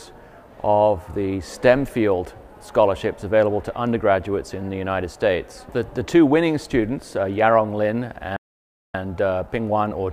of the STEM field scholarships available to undergraduates in the United States. The, the two winning students, uh, Yarong Lin and uh, Pinguang or